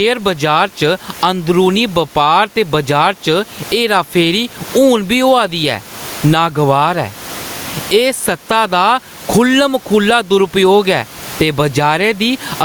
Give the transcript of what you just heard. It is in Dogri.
बजार च अंदरूनी बपार ते बजार च हेराफेरी हून बी होआ दी ऐ, नागवार ऐ। एह् सत्ता दा खु'ल्लम-खु'ल्ला दुरूपयोग ऐ ते बजारै दी